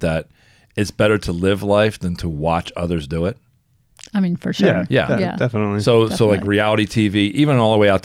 that it's better to live life than to watch others do it? I mean, for sure. Yeah, yeah, yeah. definitely. So, definitely. so like reality TV, even all the way out